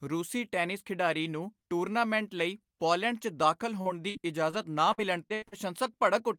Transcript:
ਰੂਸੀ ਟੈਨਿਸ ਖਿਡਾਰੀ ਨੂੰ ਟੂਰਨਾਮੈਂਟ ਲਈ ਪੋਲੈਂਡ 'ਚ ਦਾਖਲ ਹੋਣ ਦੀ ਇਜਾਜ਼ਤ ਨਾ ਮਿਲਣ 'ਤੇ ਪ੍ਰਸ਼ੰਸਕ ਭੜਕ